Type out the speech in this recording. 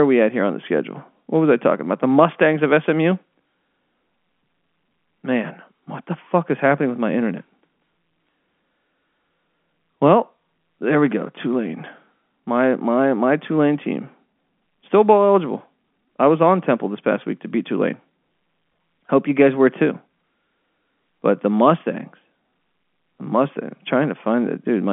are we at here on the schedule? What was I talking about? The Mustangs of SMU? Man, what the fuck is happening with my internet? Well, there we go. Tulane my my my Tulane team, still bowl eligible. I was on Temple this past week to beat Tulane. Hope you guys were too. But the Mustangs, the Mustang, trying to find it, dude. My